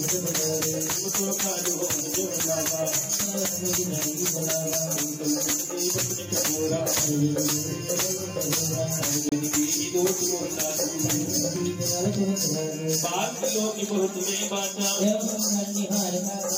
भवारे मुतुर काजो जो लावा मुझे नहीं बुलावा मंगल देवन कबोरा हरि कबोरा हरि देवी दो तुम दास बात की बहुत में बाटा एवं मन निहार का